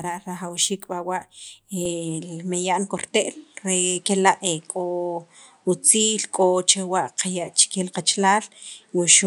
rajawxiik b'awa' e li meyan korte'l kela' k'o utziil, k'o chewa' qaya' chel qachalaal, wuxu'